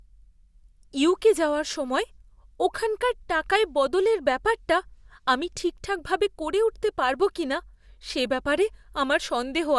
UK যাওয়ার সময় ওখানকার টাকায় বদলের ব্যাপারটা আমি ঠিকভাবে করে উঠতে পারবো কিনা সে ব্যাপারে আমার সন্দেহ